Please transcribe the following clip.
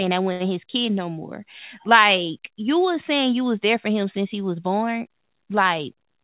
saying that wasn't his kid no more. Like you were saying you was there for him since he was born. Like